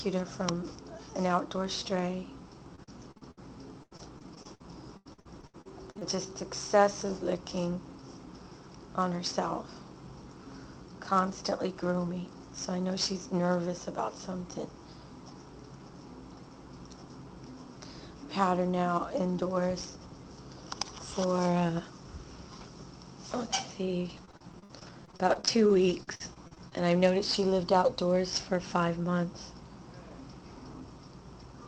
her from an outdoor stray. And just excessive licking on herself. Constantly grooming. So I know she's nervous about something. powder now indoors for, uh, let's see, about two weeks. And I've noticed she lived outdoors for five months.